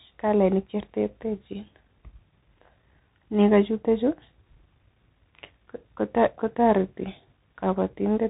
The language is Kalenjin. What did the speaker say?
kalainik chereterechin. Nechuton chuu kotoreti koboyundet